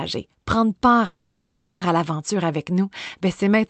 prendre part à l'aventure avec nous, ben, c'est maintenant